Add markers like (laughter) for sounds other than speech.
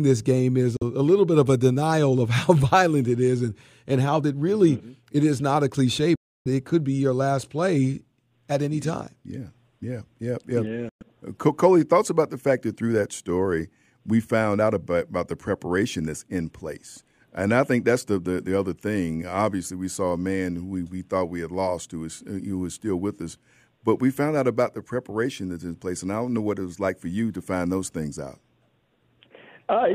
this game is a, little bit of a denial of how (laughs) violent it is and, and how that really mm-hmm it is not a cliche, it could be your last play at any time. Yeah, yeah, yeah, yeah. yeah. Uh, Coley, thoughts about the fact that through that story, we found out about, about the preparation that's in place. And I think that's the, the, the other thing. Obviously, we saw a man who we, we thought we had lost who was, uh, who was still with us, but we found out about the preparation that's in place. And I don't know what it was like for you to find those things out. Uh,